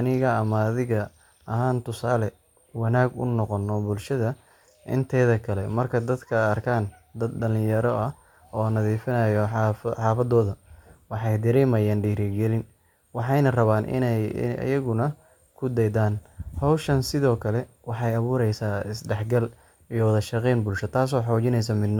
aniga ama adiga aan tusaale wanaagsan u noqono bulshada inteeda kale. Marka dadka arkaan dad dhalinyaro ah oo nadiifinaya xaafadooda, waxay dareemayaan dhiirigelin, waxayna rabaan inay iyaguna ku daydaan. Hawshan sidoo kale waxay abuureysaa is-dhexgal iyo wada shaqayn bulsho, taasoo xoojinaysa midnimada